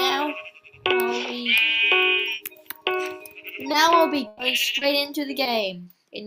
now I'll be now I'll be going straight into the game in